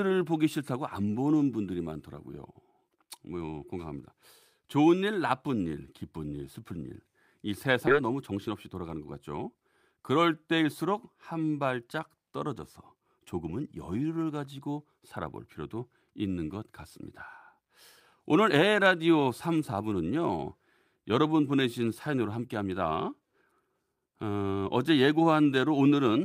보기 싫다고 안 보는 분들이 많더라고요. 뭐 공감합니다. 좋은 일, 나쁜 일, 기쁜 일, 슬픈 일. 이 세상살이가 너무 정신없이 돌아가는 것 같죠. 그럴 때일수록 한 발짝 떨어져서 조금은 여유를 가지고 살아볼 필요도 있는 것 같습니다. 오늘 에라디오 3, 4부는요. 여러분 보내신 사연으로 함께합니다. 어, 제 예고한 대로 오늘은